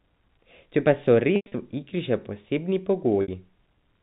Če pa so res v igri še posebni pogoji ...